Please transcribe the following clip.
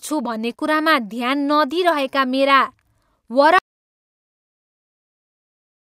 छु भन्ने कुरामा ध्यान नदिइरहेका मेरा वरपरका तुच्छ